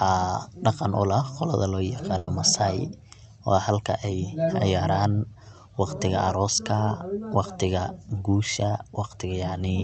waxaa dhaqan u leh qolada loo yaqano maasai waa halka ay ciyaran waqtiga aroska, waqtiga guusha, waqtiga yacni